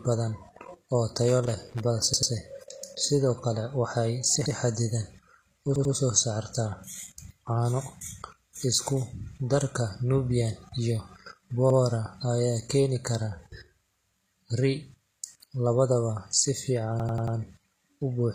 badan oo tayo leh, balse sidoo kale waxay si xadidan u soo saartaa caano. Isku darka Nubian iyo Boer ayaa keeni kara ri’ labadaba si fiican u